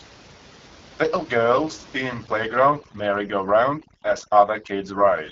Little girl spinning playground merrygoround as other kids ride.